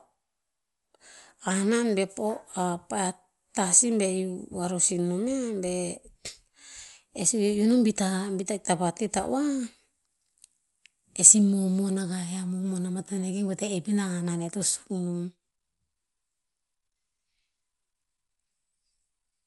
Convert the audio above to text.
a hanan be po, a pah tah sih be iu varosin nom yiah be, e seke iu nan bi ta- bi ta hikta vatet ha oah, e si momon akah yiah, momon a matan niah ki goe ta ep ina hanan e to suk nom.